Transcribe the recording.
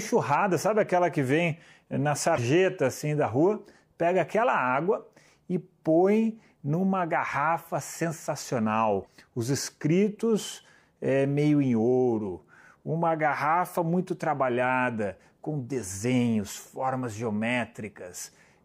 enxurrada, sabe aquela que vem na sarjeta assim da rua? Pega aquela água e põe numa garrafa sensacional. Os escritos é, meio em ouro, uma garrafa muito trabalhada, com desenhos, formas geométricas,